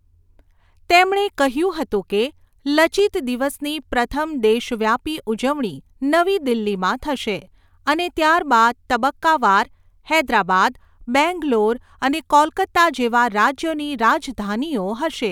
તેમણે કહ્યું હતું કે, 'લચિત દિવસ'ની પ્રથમ દેશવ્યાપી ઉજવણી નવી દિલ્હીમાં થશે અને ત્યારબાદ તબક્કાવાર હૈદરાબાદ, બેંગલોર અને કોલકાતા જેવા રાજ્યોની રાજધાનીઓ હશે.